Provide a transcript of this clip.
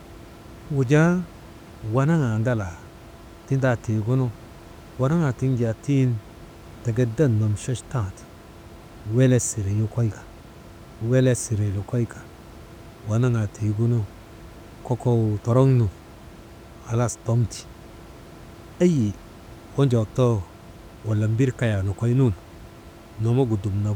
wujaa wanaŋaa ŋalaa tindaa tiigunu, wanaŋaa tiŋ jaa tiŋ teket den nomchos tan welet sire lokoyka, welet sire lokoyka, wanaŋaa tiigunu kokow toroŋnu, halas tomte, ayi wonjoo too wala mbir kayaa nokoy nun nomogu dumnagu